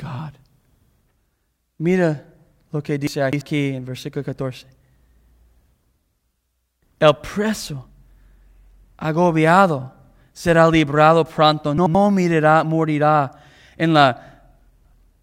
God. Mira lo que dice aquí en versículo 14. El preso, agobiado, será librado pronto, no mirará, morirá en la